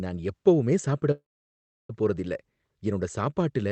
நான் எப்பவுமே சாப்பிடப் போறதில்ல, என்னோட சாப்பாட்டுல